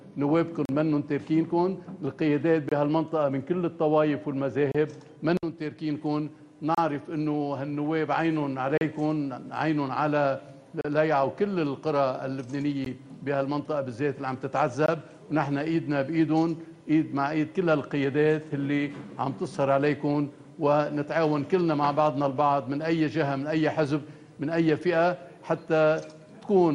نوابكم منهم تركينكم القيادات بهالمنطقه من كل الطوائف والمذاهب منهم تركينكم نعرف انه هالنواب عينهم عليكم عينهم على ليعة وكل القرى اللبنانيه بهالمنطقه بالذات اللي عم تتعذب ونحن ايدنا بايدهم ايد مع ايد كل هالقيادات اللي عم تسهر عليكم ونتعاون كلنا مع بعضنا البعض من أي جهة من أي حزب من أي فئة حتى تكون